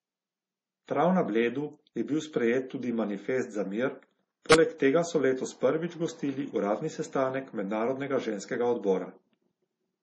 Prav na Bledu je bil sprejet tudi Manifest za mir, poleg tega so letos prvič gostili uradni sestanek mednarodnega ženskega odbora.